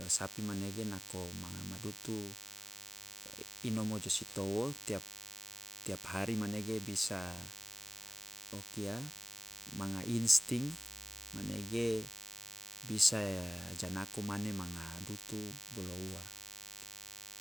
o sapi manege nako madutu inomo jo sitowo tiap hari manege bisa o kia manga insting manege bisa ya ja nako mane manga madutu bolo ua.